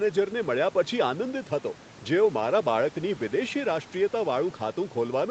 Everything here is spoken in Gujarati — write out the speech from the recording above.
મેનેજરને મળ્યા પછી આનંદિત હતો, જેઓ મારા બાળકની વિદેશી રાષ્ટ્રીયતાવાળુ ખાતું ખોલવાનો